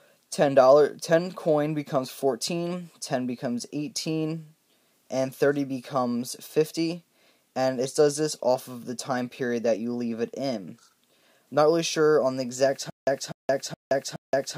$10 10 coin becomes 14, 10 becomes 18, and 30 becomes 50 and it does this off of the time period that you leave it in. not really sure on the exact time longest